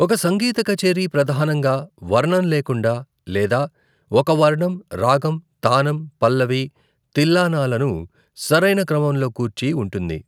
ఒక సంగీత కచేరీ ప్రధానంగా వర్ణం లేకుండా లేదా ఒక వర్ణం, రాగం, తానమ్, పల్లవి, తిల్లానాలను సరైన క్రమంలో కూర్చి ఉంటుంది.